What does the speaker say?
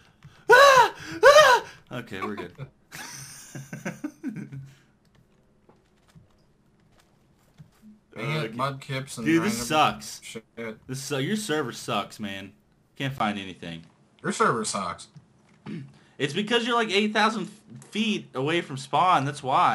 Ah! ah! Okay, we're good. uh, mud kips and dude, this sucks. Shit. This uh, your server sucks, man. Can't find anything. Your server sucks. It's because you're like 8,000 feet away from spawn. That's why